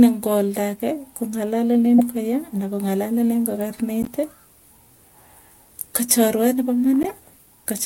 ngwa oldage kong'alalenen koyaa, ana kong'alalenin kokarniti. Ko chorwet nepa man, ko